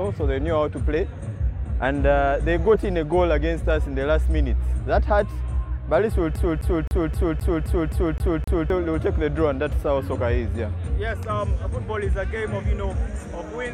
so they knew how to play. And uh, they got in a goal against us in the last minute. That hurt Balis will check, will check the draw and that's how soccer is, yeah. Yes, um, football is a game of, you know, of wins,